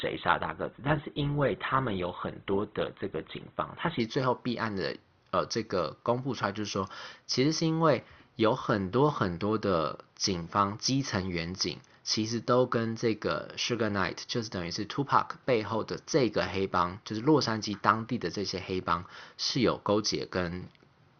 谁杀大个子，但是因为他们有很多的这个警方，他其实最后弊案的呃这个公布出来，就是说其实是因为有很多很多的警方基层员警。其实都跟这个 Sugar Night 就是等于是 Two Pack 背后的这个黑帮，就是洛杉矶当地的这些黑帮是有勾结跟